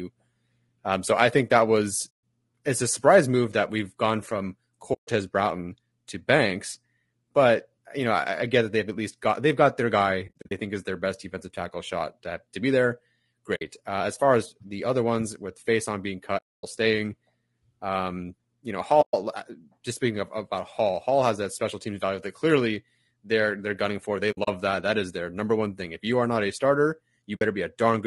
Um, so I think that was it's a surprise move that we've gone from Cortez Broughton to Banks. But you know, I, I, get that they've at least got they've got their guy that they think is their best defensive tackle shot to, to be there. Great. Uh, as far as the other ones with Facyson being cut staying, um, you know, Hall. Uh, just speaking of, about Hall, Hall has that special teams value that clearly they're they're gunning for. They love that. That is their number one thing. If you are not a starter, you better be a darn